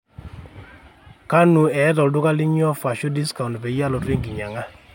kanu eeta olduka linyi ofa ashu discount peyie alotu enkijanyaga